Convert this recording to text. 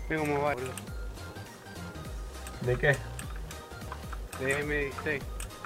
Ve como va boludo. ¿De qué? De M16.